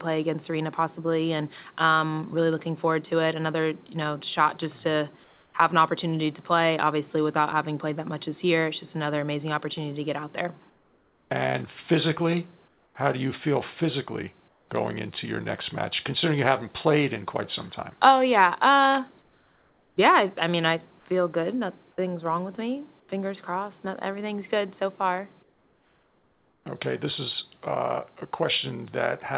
play against Serena possibly, and um, really looking forward to it. Another you know shot just to have an opportunity to play. Obviously, without having played that much this year, it's just another amazing opportunity to get out there. And physically, how do you feel physically? going into your next match, considering you haven't played in quite some time? Oh yeah, uh, yeah. I, I mean, I feel good. Nothing's wrong with me. Fingers crossed. Not, everything's good so far. Okay, this is uh, a question that has